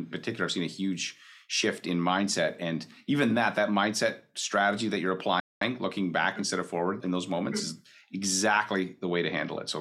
particular, I've seen a huge shift in mindset. And even that, that mindset strategy that you're applying, looking back instead of forward in those moments, is exactly the way to handle it. So